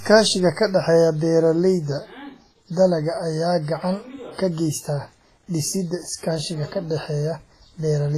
Iskaashiga ka dhexeeya Beeralayda Dalagga ayaa gacan ka geysta dhisidda iskaashiga ka dhexeeya beeralayda.